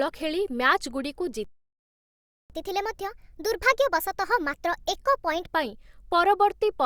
ଖେଳି ମ୍ୟାଚ୍‌ଗୁଡ଼ିକୁ ଜିତିଥିଲେ ମଧ୍ୟ ଦୁର୍ଭାଗ୍ୟ ବସତଃ ମାତ୍ର ଏକ ପଏଣ୍ଟ ପାଇଁ ପରବର୍ତ୍ତୀ